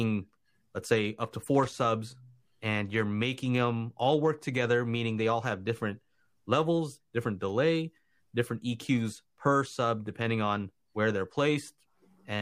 let's say, up to four subs and you're making them all work together, meaning they all have different levels, different delay, different EQs per sub, depending on where they're placed